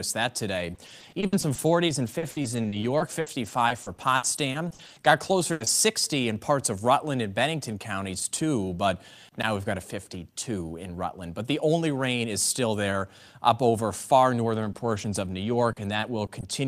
that today even some 40s and 50s in New York 55 for Potsdam got closer to 60 in parts of Rutland and Bennington counties too but now we've got a 52 in Rutland but the only rain is still there up over far northern portions of New York and that will continue